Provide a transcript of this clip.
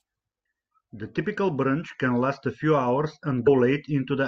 The typical brunch can last a few hours and go late into the